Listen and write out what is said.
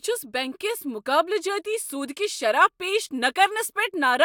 چھس بینٛک کس مُقابلہٕ جٲتی سودٕکہِ شرح پیش نہٕ کرنس پیٹھ ناراض۔